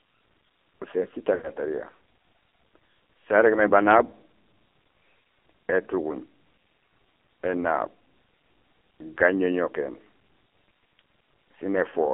usé sitariya tariya; sarégmé banaab: gaŋoŋokéén, étuguuñ, énaab sén éfool